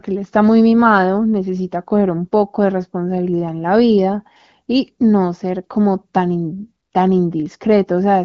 él está muy mimado, necesita coger un poco de responsabilidad en la vida y no ser como tan, in- tan indiscreto. O sea,